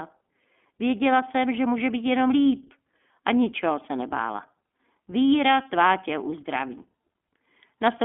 Věděla jsem, že může být jenom líp a ničeho se nebála. Víra tvá tě uzdraví. Nastoupila